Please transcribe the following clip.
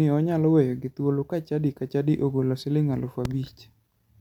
ni onyalo weyogi thuolo ka chadi ka chadi ogolo siling aluf abich.